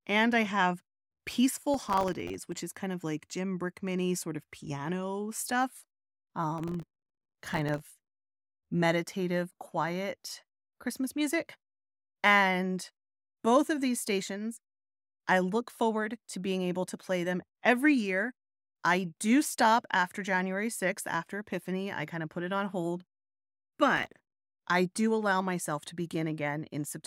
and I have Peaceful Holidays, which is kind of like Jim Brickmany sort of piano stuff. Um, kind of meditative, quiet Christmas music. And both of these stations, I look forward to being able to play them every year. I do stop after January 6th, after Epiphany. I kind of put it on hold, but I do allow myself to begin again in